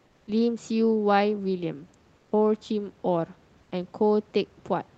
Lim Siew Wai William Hor Chim Or and Khoo Teck Puat